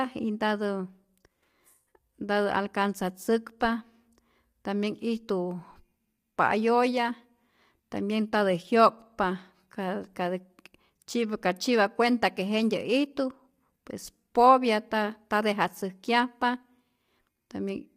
y ntatä ntatä alcanzatzäkpa, tambien ijtu pa'yoya tambien ntatá jyo'kpa ka tzyipa cuenta que jentyä ijtu popya nta dejatzäjkyajpa, tambien